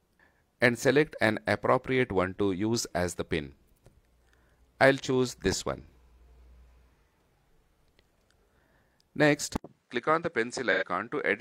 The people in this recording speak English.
and select an appropriate one to use as the pin. I'll choose this one. Next, click on the pencil icon to